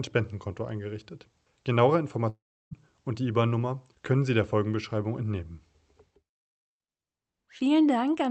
Spendenkonto eingerichtet. Genauere Informationen und die IBAN-Nummer können Sie der Folgenbeschreibung entnehmen. Vielen Dank an